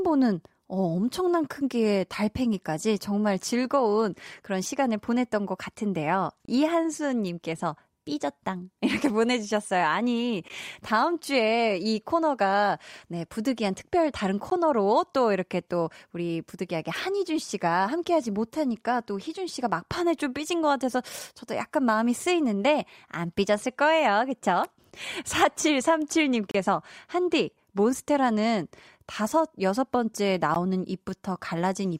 보는 어, 엄청난 크기의 달팽이까지 정말 즐거운 그런 시간을 보냈던 것 같은데요. 이한수님께서 삐졌당. 이렇게 보내주셨어요. 아니, 다음 주에 이 코너가, 네, 부득이한 특별 다른 코너로 또 이렇게 또 우리 부득이하게 한희준 씨가 함께하지 못하니까 또 희준 씨가 막판에 좀 삐진 것 같아서 저도 약간 마음이 쓰이는데 안 삐졌을 거예요. 그쵸? 4737님께서, 한디, 몬스테라는 다섯, 여섯 번째 나오는 잎부터 갈라진